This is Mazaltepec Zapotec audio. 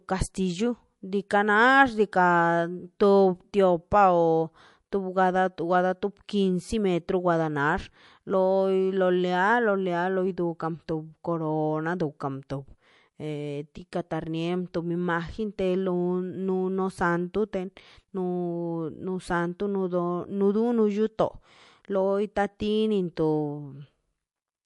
kastillo diikaꞌ nax diika' to tio pao tu quinci metro wada nax lo lea lo lea loi du btan ko na dokan to e diikaꞌ tormierto te lo nuna santo de no santo no do no duno lluto loi ta tininto